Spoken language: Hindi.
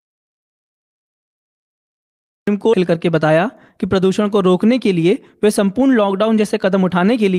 सुप्रीम कोर्ट दाखिल करके बताया कि प्रदूषण को रोकने के लिए वे संपूर्ण लॉकडाउन जैसे कदम उठाने के